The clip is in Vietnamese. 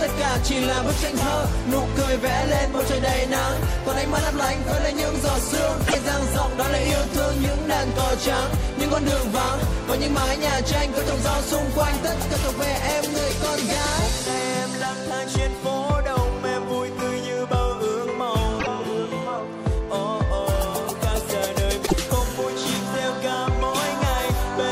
tất cả chỉ là bức tranh thơ nụ cười vẽ lên bầu trời đầy nắng còn ánh mắt lấp lánh với là những giọt sương dang rộng đó là yêu thương những đàn cò trắng những con đường vắng và những mái nhà tranh có trồng rau xung quanh tất cả thuộc về em người con gái hôm nay em